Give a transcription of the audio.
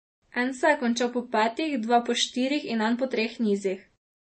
En se je končal po petih, dva po štirih in en po treh nizih.